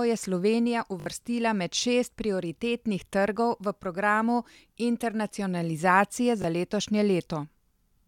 je Slovenija uvrstila med šest prioritetnih trgov v programu internacionalizacije za letošnje leto.